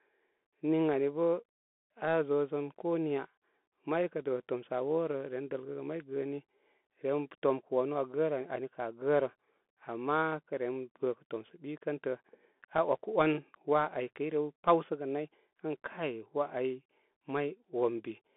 Ən niŋ ani bə aa zozon ko niya may kə do tomsə aa worə ren dəlgəgə may gəəni, ren tomkə wanu aa gərə ani. Ani kə aa gərə. Ama kə ren bəkə tomsə ɓikəntə aa waku wan. Waa ai kə i rew pawsəgə nay ən kai waa ai may wombi-waa